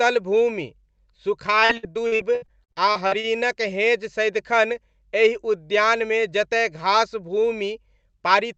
भूमि, सुखायल दूबि आ हरिनक हेँज सदिखन एहि उद्यानमे जतय घासभूमि